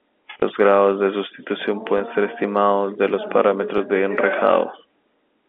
Los grados de sustitución pueden ser estimados de los parámetros de enrejado.